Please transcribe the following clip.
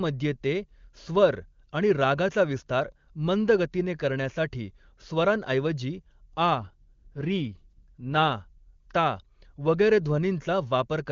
ह्यामध्ये ते, स्वर आणि रागाचा विस्तार मंद गतीने करण्यासाठी स्वरांऐवजी आ, री, ना, ता, वगैरे ध्वनींचा वापर